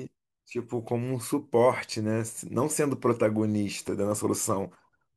tipo, como um suporte, né? Não sendo protagonista da solução,